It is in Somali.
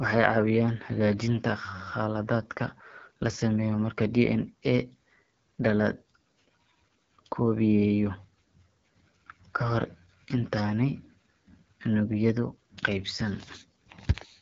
caawiyaan hagaajinta khaladaadka la sameeyo marka DNA-da la koobiyeeyo ka hor intaanay unugyadu qaybsan.